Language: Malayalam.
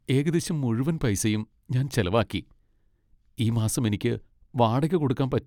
ഏകദേശം മുഴുവൻ പൈസയും ഞാൻ ചെലവാക്കി. ഈ മാസം എനിക്ക് വാടക കൊടുക്കാൻ